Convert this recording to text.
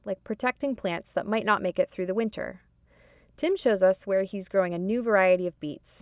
like protecting plants that might not make it through the winter. Tim shows us where he's growing a new variety of beets.